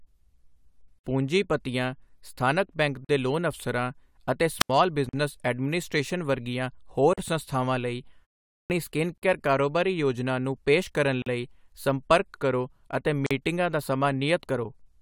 ਪੂੰਜੀਪਤੀਆਂ, ਸਥਾਨਕ ਬੈਂਕ ਦੇ ਲੋਨ ਅਫਸਰਾਂ, ਅਤੇ ਸਮਾਲ ਬਿਜ਼ਨਸ ਐਡਮਿਨਿਸਟ੍ਰੇਸ਼ਨ ਵਰਗੀਆਂ ਹੋਰ ਸੰਸਥਾਵਾਂ ਲਈ ਆਪਣੀ ਸਕਿਨਕੇਅਰ ਕਾਰੋਬਾਰੀ ਯੋਜਨਾ ਨੂੰ ਪੇਸ਼ ਕਰਨ ਲਈ ਸੰਪਰਕ ਕਰੋ ਅਤੇ ਮੀਟਿੰਗਾਂ ਦਾ ਸਮਾਂ ਨਿਯਤ ਕਰੋ।